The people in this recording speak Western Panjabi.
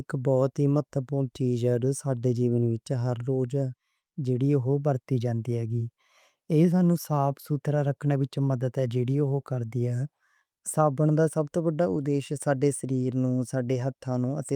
اک بہت اہم چیز ہے جو ساڈے جیون وچ ہر روز برتی جاندا ہے۔ ایہ ساڈے نوں صاف ستھرا رکھنے وچ مدد کردا ہے۔ صابن دا سب توں وڈا مقصد ساڈے شریر نوں، ساڈے ہتھاں نوں اتے